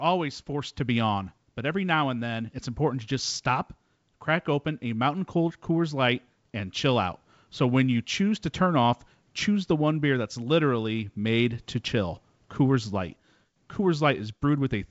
always forced to be on, but every now and then, it's important to just stop, crack open a mountain cold Coors Light, and chill out. So when you choose to turn off, choose the one beer that's literally made to chill Coors Light. Coors Light is brewed with a